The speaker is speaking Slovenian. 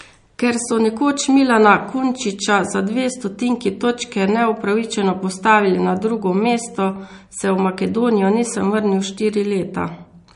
Ker so nekoč Milana Kunčiča za dve stotinki točke neupravičeno postavili na drugo mesto, se v Makedonijo nisem vrnil štiri leta.